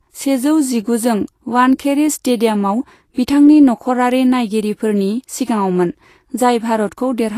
सेजौ जिगुजों वानखेड़े स्टेडियामाव बिथांनि नखरारि नायगिरिफोरनि सिगाङावमोन, जाय भारतखौ